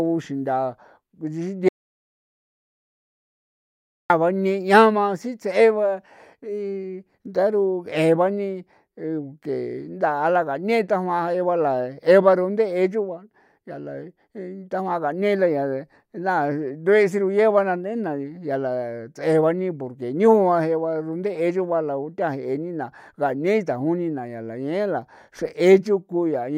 guxindaa ba ne'ian ma si'ts'e ba y ndaro eba ni ke ndaa la ga nee tajuan ee ba la eba runde' e yugua aa la ndajuan nganee la yage na sirue' siayee ba nee'na ya la ts'eba ni porque ñua jee ba xruunde'e chu bala kuthea je'e nena ngaa neis ndajuni ya la 'ien la xree nch'on kuyaa